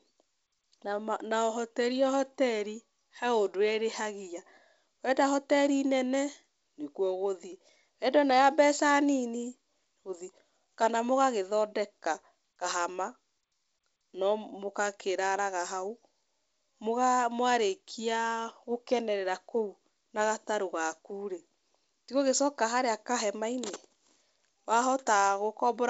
Na na o hoteri o hoteri he ũndũ ũrĩa ĩrĩhagia. Wenda hoteri nene, nĩkuo ũgũthiĩ. Wenda ĩno ya mbeca nini, ũthiĩ kuo. Kana mũgagĩthondeka kahama, no mũgakĩraraga hau, mwarĩkia gũkenerera kũu na gatarũ gaku rĩ, ti gũgĩcoka harĩa kahema-inĩ. Wahota gũkombora